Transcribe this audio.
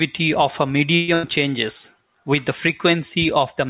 of a medium changes with the frequency of the